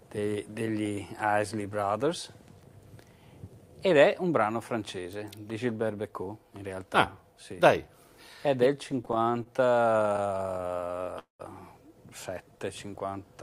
de, degli Isley Brothers ed è un brano francese di Gilbert Becot in realtà. Ah, sì. Dai. È del 50 57, 50,